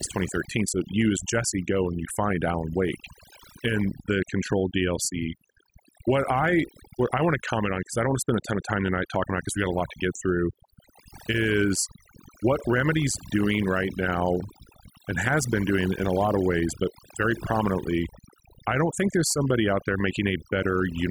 since 2013. So you, as Jesse, go and you find Alan Wake in the control DLC. What I what I want to comment on because I don't want to spend a ton of time tonight talking about because we got a lot to get through is what Remedy's doing right now and has been doing in a lot of ways, but very prominently. I don't think there's somebody out there making a better